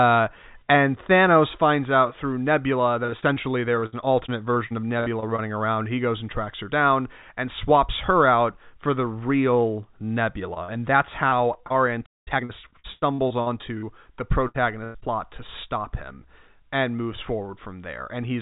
Uh, and Thanos finds out through Nebula that essentially there was an alternate version of Nebula running around. He goes and tracks her down and swaps her out for the real Nebula. And that's how our antagonist stumbles onto the protagonist's plot to stop him and moves forward from there. And he's